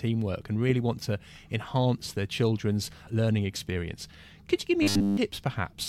teamwork and really want to enhance their children's learning experience, could you give me some tips perhaps